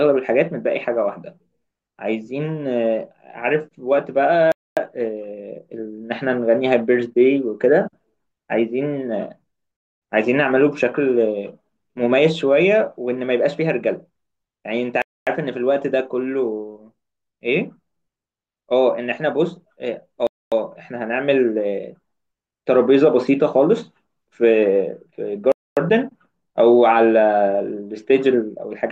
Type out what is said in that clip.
اغلب الحاجات متبقي حاجه واحده عايزين آه، عارف وقت بقى آه، ان احنا نغني هابي بيرث داي وكده عايزين آه، عايزين نعمله بشكل آه، مميز شويه وان ما يبقاش فيها رجاله يعني انت عارف ان في الوقت ده كله ايه اه ان احنا بص اه آه، احنا هنعمل آه، ترابيزه بسيطه خالص في في جاردن او على الستيج ال- او الحاجه